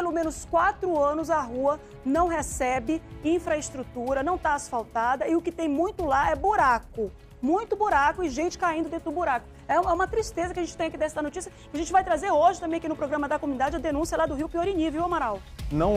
menos quatro anos a rua não recebe infraestrutura, não está asfaltada e o que tem muito lá é buraco. Muito buraco e gente caindo dentro do buraco. É, é uma tristeza que a gente tem aqui dessa notícia. A gente vai trazer hoje também aqui no programa da comunidade a denúncia lá do Rio Piorini, viu, Amaral? Não